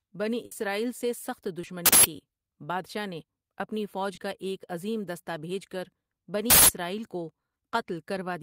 بنی اسرائیل سے سخت دشمنی تھی بادشاہ نے اپنی فوج کا ایک عظیم دستہ بھیج کر بنی اسرائیل کو قتل کروا